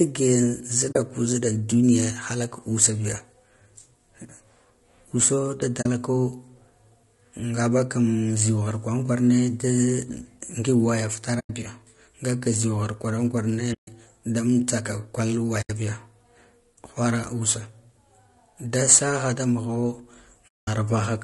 dige ziɗaku ziɗan duniya halak usa biya uso da dalka ngabakan ziwa kwaran kwarane da ngig waya futarbiya ngaka ziwa ngir kwaran kwarane dam mitsaka kalwaya biya whara usa da saha da mugho narvahaka